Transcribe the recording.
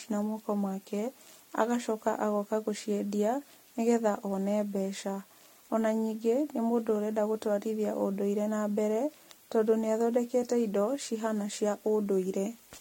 na moko make, agacoka agoka gũciendia, nĩgetha one mbeca. Ona ningĩ, nĩ mũndũ ũrenda gũtwarithia ũndũire nambere, tondũ nĩ athondekete indo, cihana cia ũndũire.